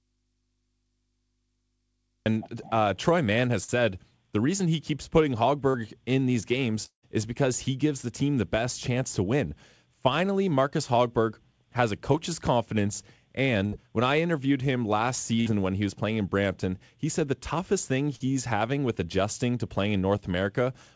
And uh, Troy Mann has said the reason he keeps putting Hogberg in these games is because he gives the team the best chance to win. Finally, Marcus Hogberg has a coach's confidence and when I interviewed him last season when he was playing in Brampton, he said the toughest thing he's having with adjusting to playing in North America